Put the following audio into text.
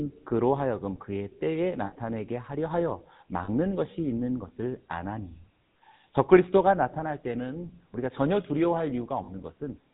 그로 하여금 그의 때에 나타내게 하려 하여 막는 것이 있는 것을 안하니. 적그리스도가 나타날 때는 우리가 전혀 두려워할 이유가 없는 것은